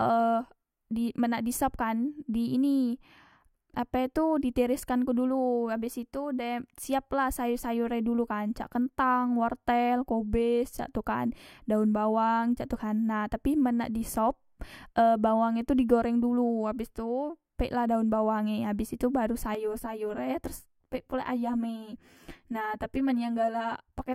e di men di nak di sop kan di ini ape tu di tereskan ku dulu abes itu dem siapla sayor sayor e dulu kan cak kentang wortel kebos caktu kan daun bawang cak tu kan tapi men nak di sop e bawang e tu digoreng dulu abes tu pek la daon bawang e na abes tu baru sayor sayor e pek pulek ayam e na tapi men yang galak pake